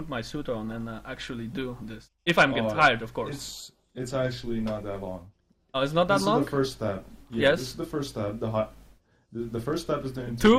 my suit on and uh, actually do this? If I'm getting hired, oh, of course. It's it's actually not that long. Oh, it's not that this long. This is the first step. Yeah, yes, this is the first step. The the, the first step is to two.